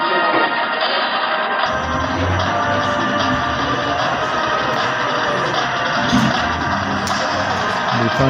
it will be fun